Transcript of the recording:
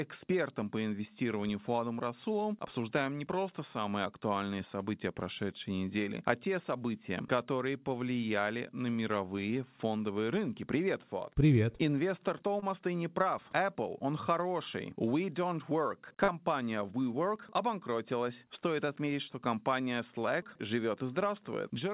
экспертом по инвестированию Фуадом Расуловым обсуждаем не просто самые актуальные события прошедшей недели, а те события, которые повлияли на мировые фондовые рынки. Привет, Фуад! Привет! Инвестор Томас, ты не прав. Apple, он хороший. We don't work. Компания WeWork обанкротилась. Стоит отметить, что компания Slack живет и здравствует действует. Джером